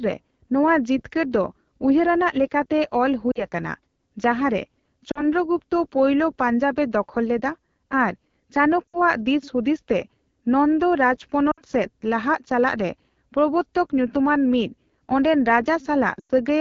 ᱨᱮ ᱱᱚᱣᱟ ᱡᱤᱛᱠᱟᱹᱨ ᱫᱚ ᱩᱭᱦᱟᱹᱨᱟᱱᱟᱜ ᱞᱮᱠᱟᱛᱮ ᱚᱞ ᱦᱩᱭ ᱟᱠᱟᱱᱟ, ᱡᱟᱦᱟᱨᱮ ᱪᱚᱱᱫᱨᱚᱜᱩᱯᱛᱚ ᱯᱳᱭᱞᱳ ᱯᱟᱧᱡᱟᱵᱽ ᱮ ᱫᱚᱠᱷᱚᱞ ᱞᱮᱫᱟ ᱟᱨ ᱪᱟᱱᱚᱠᱠᱚᱭᱟᱜ ᱫᱤᱥᱦᱩᱫᱤᱥ ᱛᱮ ᱱᱚᱱᱫᱚ ᱨᱟᱡᱯᱚᱱᱚᱛ ᱥᱮᱫ ᱞᱟᱦᱟᱜ ᱞᱟᱦᱟᱨᱮ ᱯᱚᱵᱨᱚᱛᱚᱠ ᱧᱩᱛᱩᱢᱟᱱ ᱢᱤᱫ ᱚᱰᱮᱱ ᱨᱟᱡᱟ ᱥᱟᱞᱟᱜ ᱥᱟᱹᱜᱟᱭ